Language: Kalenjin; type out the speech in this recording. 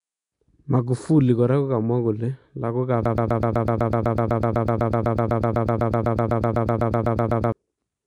Magufuli koraa kokamwaa kole lakookab